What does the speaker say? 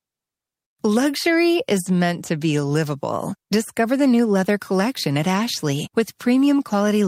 Luxury is meant to be livable. Discover the new leather collection at Ashley with premium quality